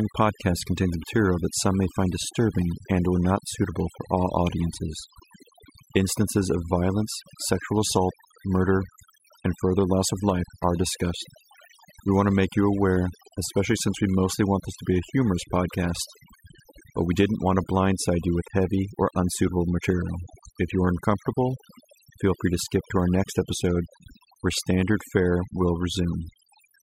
podcast contains material that some may find disturbing and or not suitable for all audiences. Instances of violence, sexual assault, murder, and further loss of life are discussed. We want to make you aware, especially since we mostly want this to be a humorous podcast, but we didn't want to blindside you with heavy or unsuitable material. If you are uncomfortable, feel free to skip to our next episode where standard fare will resume.